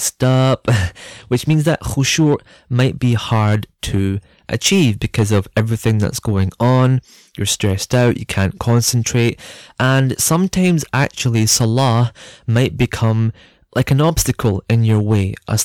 up, which means that khushu might be hard to achieve because of everything that's going on. You're stressed out, you can't concentrate, and sometimes actually salah might become like an obstacle in your way,